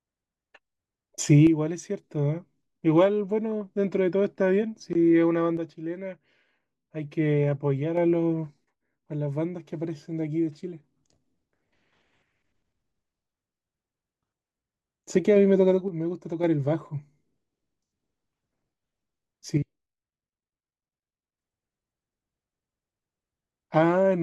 Sí, igual es cierto, ¿eh? Igual, bueno, dentro de todo está bien. Si es una banda chilena, hay que apoyar a los, a las bandas que aparecen de aquí de Chile. Sé que a mí me toca, me gusta tocar el bajo. Sí. Ah,